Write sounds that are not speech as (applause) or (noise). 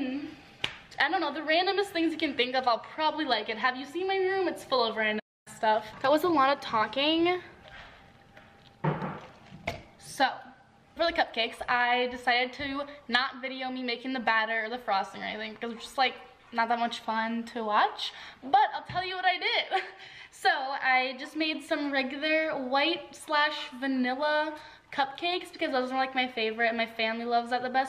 I don't know, the randomest things you can think of. I'll probably like it. Have you seen my room? It's full of random stuff. That was a lot of talking. So, for the cupcakes, I decided to not video me making the batter or the frosting or anything because I'm just like, not that much fun to watch, but I'll tell you what I did. (laughs) So I just made some regular white slash vanilla cupcakes because those are like my favorite and my family loves that the best